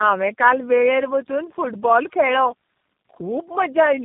हांवें काल वेळेर वचून फुटबॉल खेळ्ळो, खुब्ब मजा आयली.